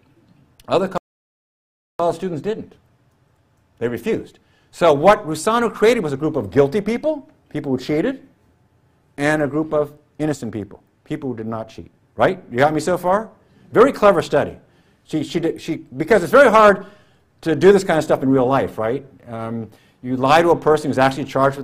Other college students didn't. They refused. So what Russano created was a group of guilty people, people who cheated, and a group of innocent people, people who did not cheat. Right? You got me so far? Very clever study. She, she, did, she, because it's very hard to do this kind of stuff in real life, right? Um, you lie to a person who's actually charged with